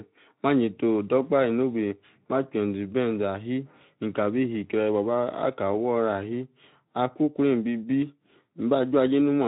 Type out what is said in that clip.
mah-nyeito dor-okpahe nobe. mah jueze ibi-zeni ahi. inkabi hikreh aka-worah ahi. aku-kruemi bi. mba-juajei noh-mua